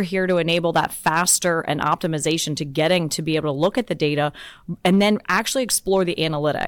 here to enable that faster and optimization to getting to be able to look at the data and then actually explore the analytic.